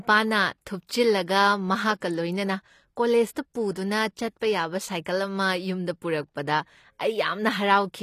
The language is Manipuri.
ꯏꯆꯥꯅꯨꯄꯥꯅ ꯊꯨꯞꯆꯤꯟꯂꯒ ꯃꯍꯥꯛꯀ ꯂꯣꯏꯅꯅ ꯀꯣꯂꯦꯖꯗ ꯄꯨꯗꯨꯅ ꯆꯠꯄ ꯌꯥꯕ ꯁꯥꯏꯀꯜ ꯑꯃ ꯌꯨꯝꯗ ꯄꯨꯔꯛꯄꯗ ꯑꯩ ꯌꯥꯝꯅ ꯍꯔꯥꯎꯈꯤ